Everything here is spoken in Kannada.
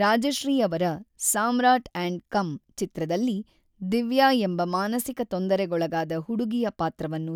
ರಾಜಶ್ರೀ ಅವರ ಸಾಮ್ರಾಟ್ & ಕಂ ಚಿತ್ರದಲ್ಲಿ ದಿವ್ಯಾ ಎಂಬ ಮಾನಸಿಕ ತೊಂದರೆಗೊಳಗಾದ ಹುಡುಗಿಯ ಪಾತ್ರವನ್ನು